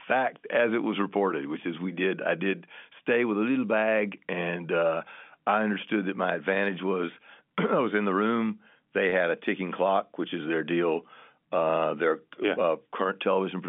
fact as it was reported, which is we did. I did stay with a little bag, and uh, I understood that my advantage was I was in the room. They had a ticking clock, which is their deal. Uh, their yeah. uh, current television